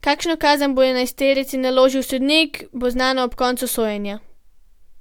Kakšno kazen bo enajsterici naložil sodnik, bo znano ob koncu sojenja.